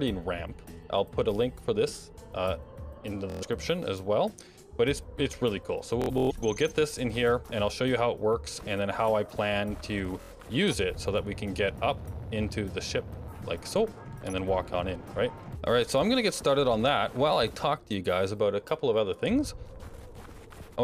ramp. I'll put a link for this uh, in the description as well but it's it's really cool. So we'll, we'll get this in here and I'll show you how it works and then how I plan to use it so that we can get up into the ship like so and then walk on in, right? All right, so I'm gonna get started on that while I talk to you guys about a couple of other things. I